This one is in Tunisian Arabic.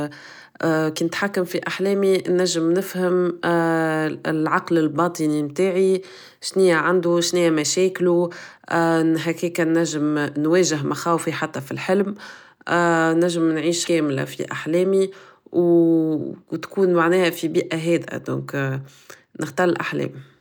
كي نتحكم في احلامي نجم نفهم العقل الباطني متاعي شنية عندو شنية مشاكلو هكاك نجم نواجه مخاوفي حتى فالحلم نجم نعيش كاملة في احلامي و تكون معناها في بيئة هادئة دونك نختار الاحلام